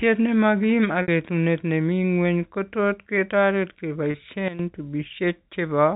nemagim ak etunet nemi ng'weny kotot ketaret kebaishen tupishek chebo